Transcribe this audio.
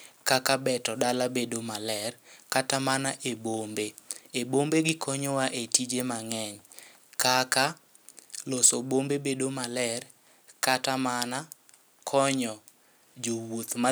kaka beto dala bedo maler. Kata mana e bombe, e bombe gikonyowa e tije mang'eny, kaka loso bombe bedo maler. Kata mana konyo jowuoth